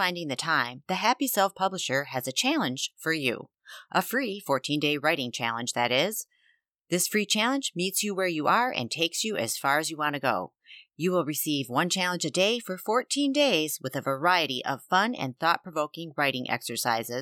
finding the time, the Happy Self Publisher has a challenge for you. A free 14 day writing challenge, that is. This free challenge meets you where you are and takes you as far as you want to go. You will receive one challenge a day for 14 days with a variety of fun and thought provoking writing exercises,